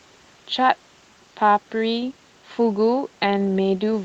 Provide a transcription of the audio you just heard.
Chaat Papri Fugu and Medu